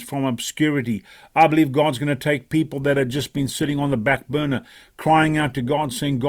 from obscurity. I believe God's going to take people that have just been sitting on the back burner, crying out to God, saying,